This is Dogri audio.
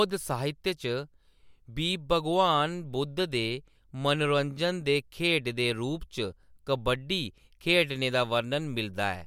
साहित्य च बी भगवान बुद्ध दे मनोरंजन दे खेड्ड दे रूप च कबड्डी खेढने दा बर्णन मिलदा ऐ।